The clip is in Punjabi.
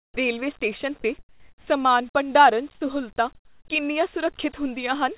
ਰੇਲਵੇ ਸਟੇਸ਼ਨ 'ਤੇ ਸਮਾਨ ਭੰਡਾਰਨ ਸਹੂਲਤਾਂ ਕਿੰਨੀਆਂ ਸੁਰੱਖਿਅਤ ਹੁੰਦੀਆਂ ਹਨ?